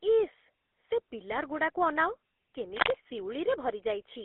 ଇସ୍, ସେ ପିଲାର୍‌ଗୁଡ଼ାକୁ ଅନାଅ । କେମିତି, ଶିଉଳିରେ ଭରିଯାଇଛି ।